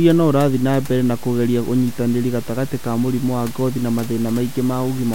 nĩ ũrathiĩ na mbere na kũgeria ũnyitanĩri gatagati ka mũrimũ wa ngothi na mathĩna mangĩ ma ũgima